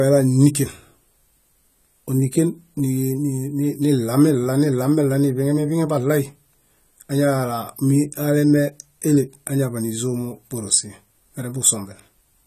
níndiken. Óndiken niɭameɭa, niɭameɭa, niɭameɭa, niḃiŋemeḃiŋebuɭai, añalalaa míalemeeleṗ áñaḃaniźomo borosi; merembusombe.